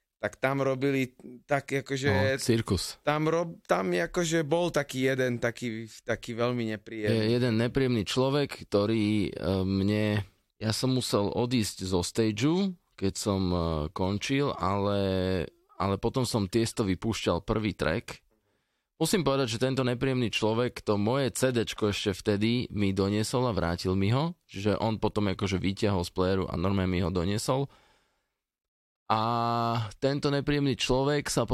tak tam robili tak akože... No, cirkus. Tam, rob, tam akože bol taký jeden, taký, taký veľmi nepríjemný. Je jeden nepríjemný človek, ktorý e, mne... Ja som musel odísť zo stageu, keď som e, končil, ale, ale potom som tiesto vypúšťal prvý track Musím povedať, že tento nepríjemný človek to moje CD ešte vtedy mi doniesol a vrátil mi ho, že on potom akože vyťahol z playeru a normálne mi ho doniesol. A tento nepríjemný človek sa